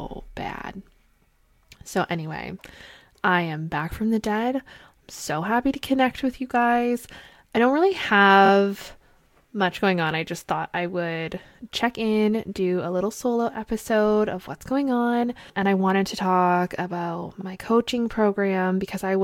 bad. So anyway, I am back from the dead so happy to connect with you guys. I don't really have much going on. I just thought I would check in, do a little solo episode of what's going on. And I wanted to talk about my coaching program because I